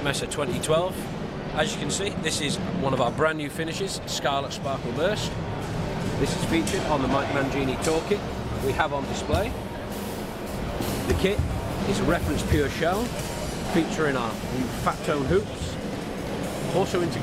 Musikmesse 2012. As you can see, this is one of our brand new finishes, Scarlet Sparkle Burst. This is featured on the Mike Mangini tour kit we have on display. The kit is a reference pure shell featuring our new fat tone hoops. Also